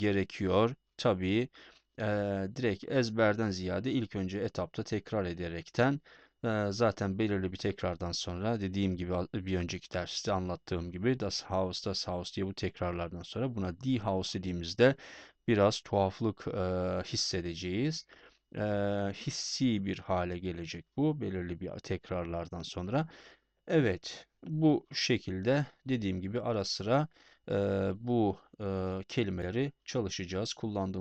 gerekiyor. Tabii e, direkt ezberden ziyade ilk önce etapta tekrar ederekten e, zaten belirli bir tekrardan sonra dediğim gibi bir önceki derste anlattığım gibi das house das house diye bu tekrarlardan sonra buna die house dediğimizde biraz tuhaflık e, hissedeceğiz e, hissi bir hale gelecek bu belirli bir tekrarlardan sonra. Evet bu şekilde dediğim gibi ara sıra e, bu e, kelimeleri çalışacağız. Kullandığımız